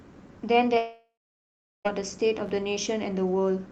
then there about the state of the nation and the world